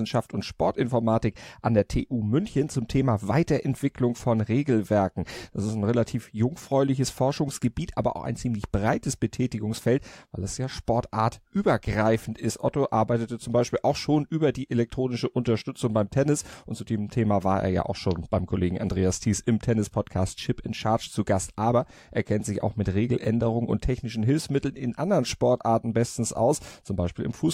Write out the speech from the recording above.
und Sportinformatik an der TU München zum Thema Weiterentwicklung von Regelwerken. Das ist ein relativ jungfräuliches Forschungsgebiet, aber auch ein ziemlich breites Betätigungsfeld, weil es ja sportartübergreifend ist. Otto arbeitete zum Beispiel auch schon über die elektronische Unterstützung beim Tennis und zu dem Thema war er ja auch schon beim Kollegen Andreas Thies im Tennis-Podcast Chip in Charge zu Gast. Aber er kennt sich auch mit Regeländerungen Erfahrung und technischen Hilfsmitteln in anderen Sportarten bestens aus, zum Beispiel im